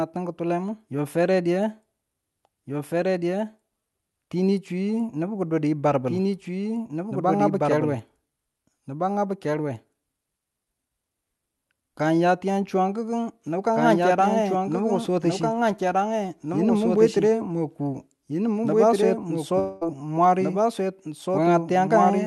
a kum ki̱tule yo fware diye, yini chiwu nibu ki nabu deerbil niba ngau keerwe, kan ya tkiku tiyan chungakiku niba ngau keeringe nibu ki sootichi, yinu min bwetire mwan kubu niba see sooti mwari we tiyange